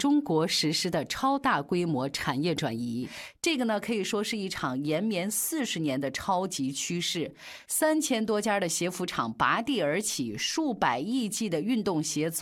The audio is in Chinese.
中国实施的超大规模产业转移。这个呢，可以说是一场延绵四十年的超级趋势。三千多家的鞋服厂拔地而起，数百亿计的运动鞋